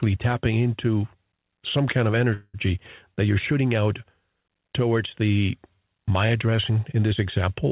tapping into some kind of energy that you're shooting out towards the my address in, in this example,